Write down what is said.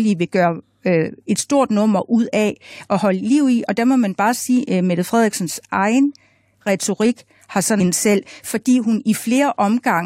vil gøre øh, et stort nummer ud af at holde liv i, og der må man bare sige, at øh, Mette Frederiksens egen retorik har så hende selv, fordi hun i flere omgange,